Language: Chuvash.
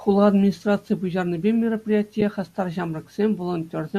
Хула администрацийӗ пуҫарнипе мероприятие хастар ҫамрӑксем, волонтерсем